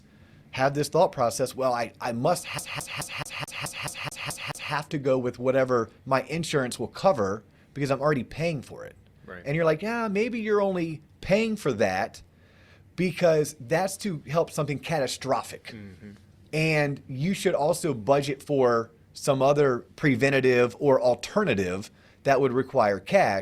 have this thought process, well, I, I must have to go with whatever my insurance will cover because I'm already paying for it. Right. And you're like, yeah, maybe you're only paying for that because that's to help something catastrophic. Mm-hmm. And you should also budget for some other preventative or alternative that would require cash,